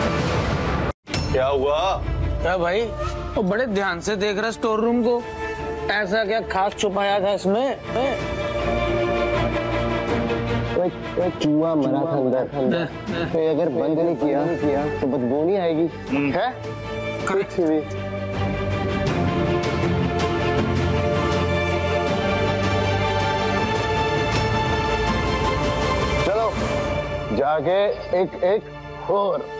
क्या हुआ क्या भाई वो बड़े ध्यान से देख रहा स्टोर रूम को ऐसा क्या खास छुपाया था इसमें चूहा मरा था अंदर हाँ। तो ये अगर बंद नहीं किया तो बदबू नहीं आएगी हम्म। है कुछ भी चलो जाके एक एक और